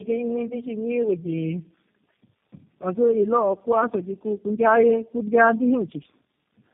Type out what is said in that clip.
iñi‑ndi chii ñɨvɨ tyi asu iin lo'o ku'a sutyi kuu kundyaye kundyaa‑ndi chi'in‑chi